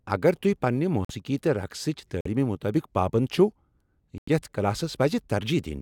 اگر تُہۍ پننِہ موسیقی تہٕ رقصٕچ تٲلیمِہ مطلق پابند چِھو، یتھ کلاسس پَزِ ترجیح دِنۍ